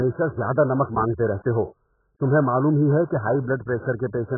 ہمیشہ زیادہ نمک مانگتے رہتے ہو! تمہیں معلوم ہی ہے کہ ہائی بلڈ پریشر کے پیش